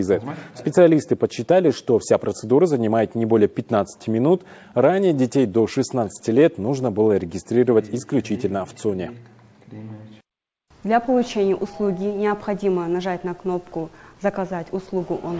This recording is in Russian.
Специалисты подсчитали, что вся процедура занимает не более 15 минут. Ранее детей до 16 лет нужно было регистрировать исключительно в ЦУНе. Для получения услуги необходимо нажать на кнопку «Заказать услугу